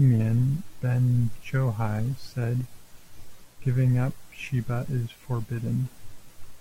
Simeon ben Johai said giving up Sheba is forbidden.